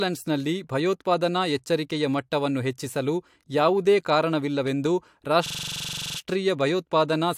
ನೆದರ್ಲೆಂಡ್ಸ್ನಲ್ಲಿ ಭಯೋತ್ಪಾದನಾ ಎಚ್ಚರಿಕೆಯ ಮಟ್ಟವನ್ನು ಹೆಚ್ಚಿಸಲು ಯಾವುದೇ ಕಾರಣವಿಲ್ಲವೆಂದು ರಾಷ್ಟ್ರೀಯ ಭಯೋತ್ಪಾದನಾ